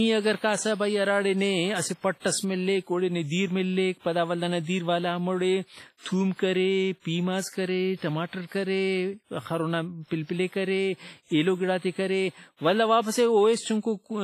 نی اگر کاسہ بھئی ہراڑے نے اسہ پٹ ئس ملیک اوڑے نے دیر ملیک پدا ولدا نا دیر والا ہموڑے توم کرے پیماز کرے ٹماٹر کرے خرنا پلپل ئے کرے ایلو گڑاتے کرے ولدا واپس ئے او ہیس چُنکو